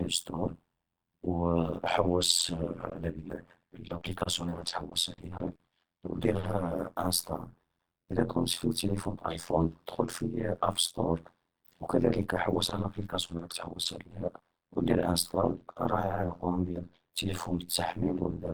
ستور، وحوس على لابليكاسيو اللي تحوس عليها، وديرلها انسطال. اذا كنت في تليفون ايفون ادخل في اب ستور، وكذلك حوس على لابليكاسيو اللي راك تحوس عليها، ودير انسطال. راه يقوم التيليفون بالتحميل و